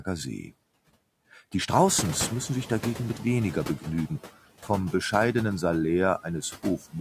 See. Die Straußens müssen sich dagegen mit weniger begnügen. Vom bescheidenen Salär eines